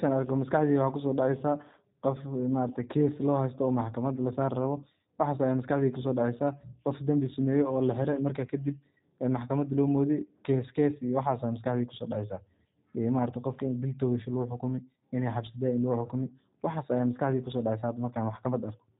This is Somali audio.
arko waxa maskaxdeyda maxa kuso daceysa, qoof case lohaysto oo maxkamada lasari rabo, waxas aya maskaxdeyda kuso dacaysa, qoof dambi samaye oo laxire marka kadib ee maxkamada lomodiye case iyo waxa aya maskaxdeyda kusodaceysa, qofka in dil togasha lagu xugu xukumey, ini xabsi daim lagu xukumey waxas aya maskaxdeyda kusodaceysa markan maxkamad maqlo.